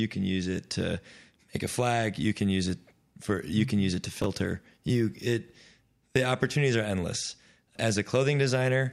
can use it to make a flag. You can use it for. You can use it to filter. You it. The opportunities are endless as a clothing designer,